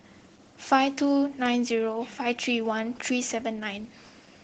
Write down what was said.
five two nine zero five three one three seven nine